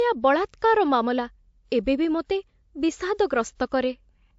ବଳାତ୍କାର ମାମଲା ଏବେ ବି ମୋତେ ବିଷାଦଗ୍ରସ୍ତ କରେ।